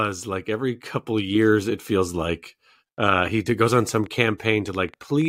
buzz like every couple years. It feels like uh, he goes on some campaign to like, please